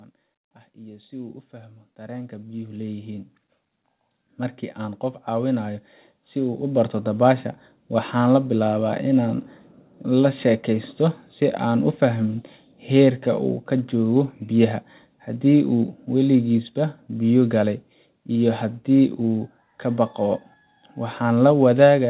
ah si uu u fahmo dareenka biyuhu leeyihiin. Markii aan qof caawinayay si uu u barto dabaasha, waxaan bilaabay inaan la sheekaysto si aan u fahmo heerka uu ka joogo biyaha haddii uu waligiisba biyo galay, iyo haddii uu ka baqo. Waxaan la wadaagay